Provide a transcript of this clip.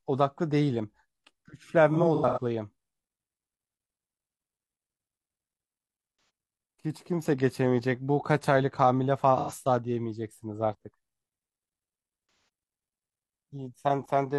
odaklı değilim. Güçlenme odaklıyım. Hiç kimse geçemeyecek. Bu kaç aylık hamile falan asla diyemeyeceksiniz artık. İyi, Sen sen